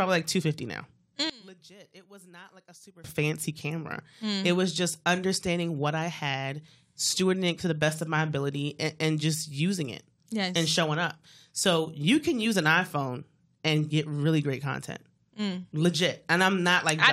probably like 250 now. Mm. Legit. It was not like a super fancy camera. Mm. It was just understanding what I had, stewarding it to the best of my ability, and, and just using it yes. and showing up. So you can use an iPhone and get really great content. Mm. Legit. And I'm not like I